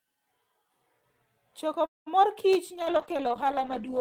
Choko mor kich nyalo kelo ohala maduong'.